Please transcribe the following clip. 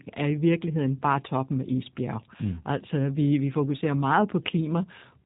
er i virkeligheden bare toppen af isbjerg. Mm. Altså, vi, vi fokuserer meget på klima,